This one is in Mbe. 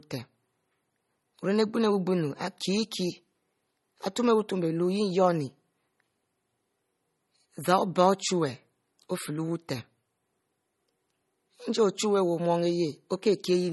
uuatem, buren ari goum kie-kie okufie uubitiem zan obia wu o chuwue ofie lewutiem njie ochuwe opumhieh okie-kich